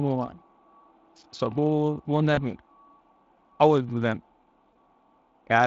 subuu munda ni ôwel kiyaa